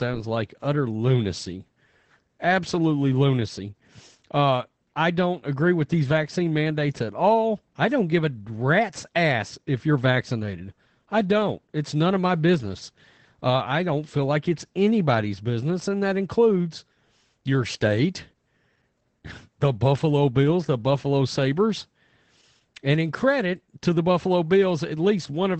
sounds like utter lunacy. Absolutely lunacy. Uh, I don't agree with these vaccine mandates at all. I don't give a rat's ass if you're vaccinated. I don't. It's none of my business. Uh, I don't feel like it's anybody's business, and that includes your state, the Buffalo Bills, the Buffalo Sabres. And in credit to the Buffalo Bills, at least one of